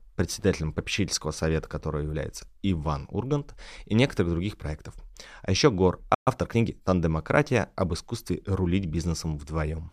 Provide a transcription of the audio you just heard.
председателем попечительского совета который является Иван Ургант, и некоторых других проектов. А еще Гор, автор книги «Тандемократия» об искусстве рулить бизнесом вдвоем.